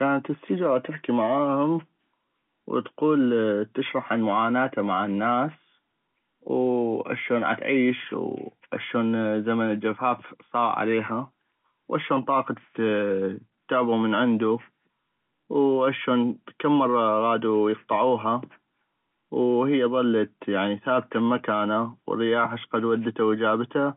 كانت السجغة تحكي معاهم وتشرح عن معناتة مع الناس واشون عتعيش زمن الجفاف صاغ عليها واشون طاقت تعبغ من عندو واشون كم مرة غادو يقطعوها وهيا ظلت ثابتة مكانة والرياح اشقد ودتا وجابتا